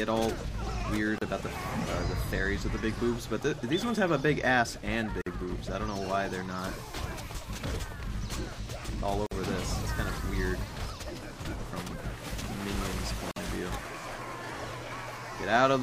all weird about the uh, the fairies of the big boobs, but th these ones have a big ass and big boobs. I don't know why they're not all over this. It's kind of weird from Minion's point of view. Get out of